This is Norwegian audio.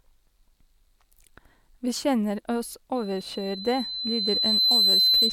"Vi kjenner oss overkøyrde" , lyder en overskrift